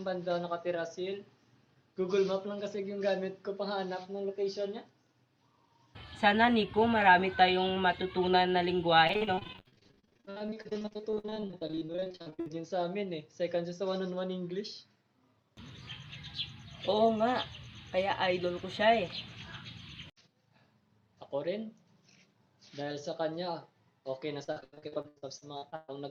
banda nakatira si Hill. Google Map lang kasi yung gamit ko panghanap ng location niya. Sana Nico, marami tayong matutunan na lingwahe, no? Marami ka dyan matutunan. Matalino yan. Champion yun sa amin eh. Second siya sa one-on-one English. Oo nga. Kaya idol ko siya eh. Ako rin. Dahil sa kanya, okay na sa akin makipag-usap sa mga taong